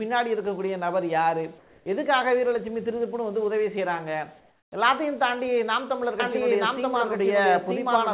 பின்னாடி இருக்கக்கூடிய நபர் யார் எதுக்காக வீரலட்சுமி திருதுப்புன்னு வந்து உதவி செய்கிறாங்க எல்லாத்தையும் தாண்டி நாம் தமிழர் கட்சியினுடைய சீமானுடைய புதிப்பான பேச்சு